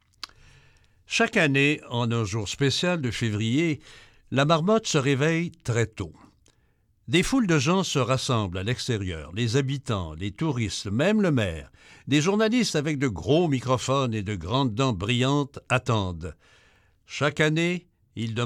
Chaque année, en un jour spécial de février, la marmotte se réveille très tôt. Des foules de gens se rassemblent à l'extérieur, les habitants, les touristes, même le maire. Des journalistes avec de gros microphones et de grandes dents brillantes attendent. Chaque année, ils